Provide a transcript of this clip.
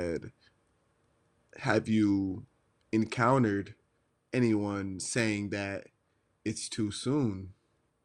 said, "Have you encountered anyone saying that it's too soon